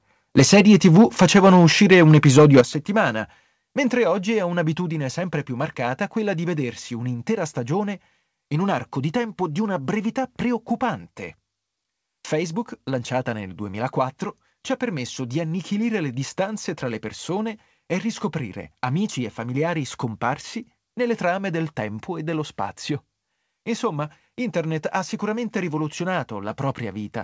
Le serie tv facevano uscire un episodio a settimana, mentre oggi è un'abitudine sempre più marcata quella di vedersi un'intera stagione in un arco di tempo di una brevità preoccupante. Facebook, lanciata nel 2004, ci ha permesso di annichilire le distanze tra le persone e riscoprire amici e familiari scomparsi nelle trame del tempo e dello spazio. Insomma, Internet ha sicuramente rivoluzionato la propria vita,